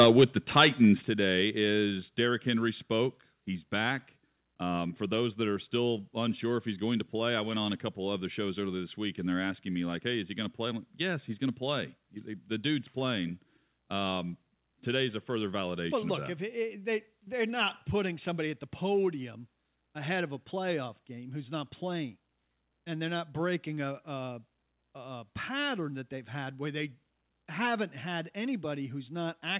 uh, with the Titans today is Derrick Henry spoke. He's back. Um, for those that are still unsure if he's going to play, I went on a couple other shows earlier this week, and they're asking me like, "Hey, is he going to play?" Like, yes, he's going to play. He, the dude's playing. Um, today's a further validation. But look, if it, it, they they're not putting somebody at the podium ahead of a playoff game who's not playing, and they're not breaking a, a, a pattern that they've had where they haven't had anybody who's not